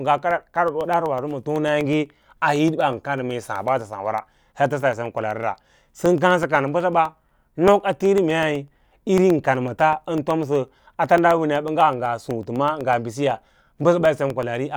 ngaa kana daaso ma tanagu a hit ban kadsə mee sǎǎ baatə laã wara yi senm kwalaari ra sən kaã sə kam bəsəba nok a tiĩri meí arin kan mətas ən tomsə a tanda a win a bəm leani gab suutuma ngaa bí síya bəsəba sum kwalaari